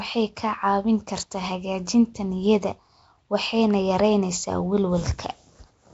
waxay kaa caawin kartaa hagaajinta niyadda waxayna yaraynaysaa welwelka.